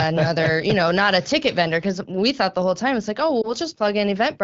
another, you know, not a ticket vendor. Cause we thought the whole time it's like, oh, well, just plug in Eventbrite